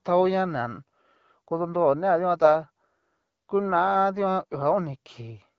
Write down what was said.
taoña na kodonrodo nea dikan tá, kuna dikan uu a oni kii